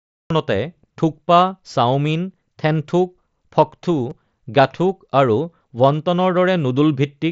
সাধাৰণতে থুক্পা, চাওমিন, থেন্থুক, ফক্থু, গ্যাথুক আৰু ৱণ্টনৰ দৰে নুডল ভিত্তিক